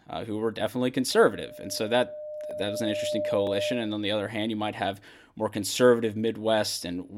uh, who were definitely conservative. And so that that was an interesting coalition. And on the other hand, you might have more conservative Midwest and